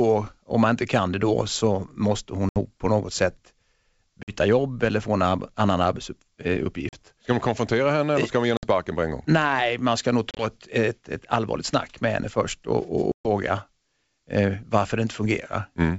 år, om man inte kan det då, så måste hon nog på något sätt byta jobb eller få en annan arbetsuppgift. Ska man konfrontera henne eller ska man ge henne sparken på en gång? Nej, man ska nog ta ett, ett, ett allvarligt snack med henne först och, och fråga eh, varför det inte fungerar mm.